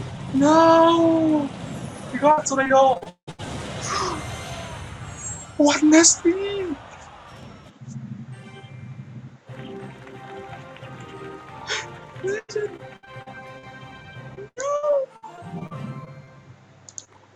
No, we got a tornado. what nasty!